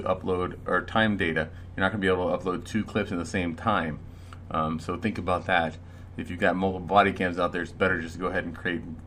upload, or time data, you're not going to be able to upload two clips in the same time. Um, so think about that if you've got multiple body cams out there, it's better just to go ahead and create